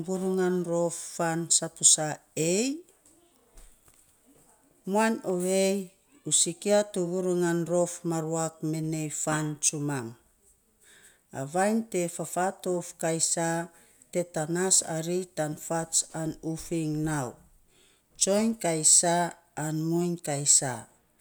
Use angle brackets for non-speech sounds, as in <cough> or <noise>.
vurungan rof saposa ei? <noise> muan ovei u sikia tu vurungan rof ma ruak mee nei fan tsumam. A vainy te fafatouf kaisaa, te tanas ari tan fats an ufiny nau. Tsoiny kaisa muiny kaisaa.